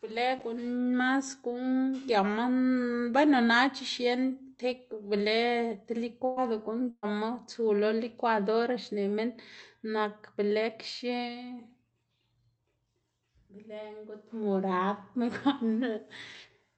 be lë guꞌn mas guꞌn giama bueno nac̲h̲e xien be lë likwado guꞌn giama tsu lo likwadora xneꞌ minn nak belëkxe be lë ngud morad knu ganlá.